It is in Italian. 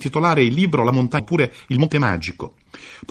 intitolare il libro La montagna oppure Il monte magico.